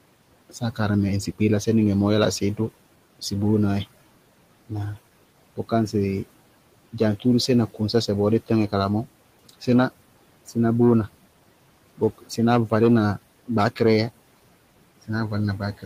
sáa karɩmɛ, ŋsɩ kpeélaásɛ níŋɛ mɔɔɔ yála sɩí dʋ sɩ bóónaá yɛ, ŋnáa? Bʋká ŋsɩ dzaŋtúúrúsɛ na koŋsásɛ bɔɔ dí tɩñŋa kala mɔɔ, síná, síná bóóna, sínáá valɩna gbaákɩrɛɛ yá, sínáá valɩna gbaákɩrɛɛ